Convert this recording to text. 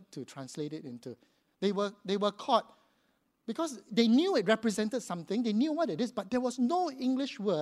to translate it into. They were, they were caught because they knew it represented something, they knew what it is, but there was no English word